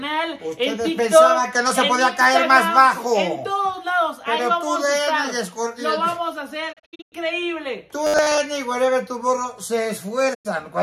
canal, Ustedes pensaban que no se podía caer más bajo. En todos lados, Pero ahí vamos a Lo vamos a hacer increíble. Tu DN y Whatever tu burro se esfuerzan.